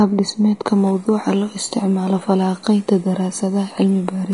Qaab-dhismeedka mawduuca loo isticmaalo falanqaynta daraasadaha cilmi-baarista.